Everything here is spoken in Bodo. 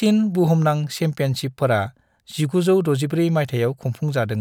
बुहुमनां चेम्पियनशिपफोरा 1964 मायथायाव खुंफुं जादोंमोन।